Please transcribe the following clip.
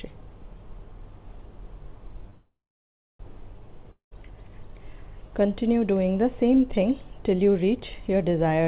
continue doing the same thing till you reach your desired